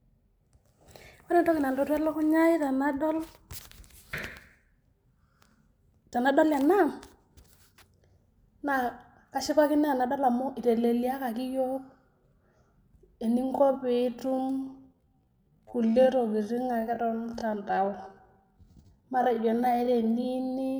Ore entoki nalotu elukunya ai tenadol , tenadol ena naa ashipakino tenadol amuu itelelekiaki iyiok eninko pitum kulie tokin ake tormutandao. Matejo naji